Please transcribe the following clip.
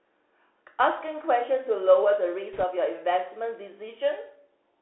asking question to lower the risk of your investment decision